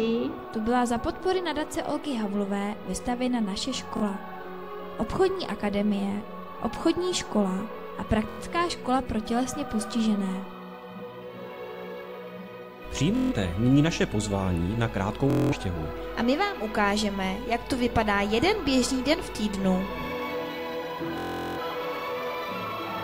tu byla za podpory nadace Olky Havlové vystavěna naše škola. Obchodní akademie, obchodní škola a praktická škola pro tělesně postižené. Přijměte nyní naše pozvání na krátkou návštěvu. A my vám ukážeme, jak to vypadá jeden běžný den v týdnu.